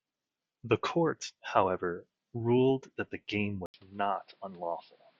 The court, however, ruled that the game was "not" unlawful.